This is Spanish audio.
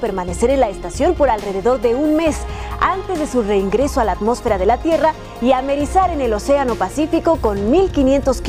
permanecer en la estación por alrededor de un mes antes de su reingreso a la atmósfera de la Tierra y amerizar en el Océano Pacífico con 1.500